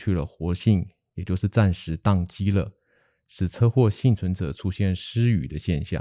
去了活性，也就是暂时宕机了。使车祸幸存者出现失语的现象，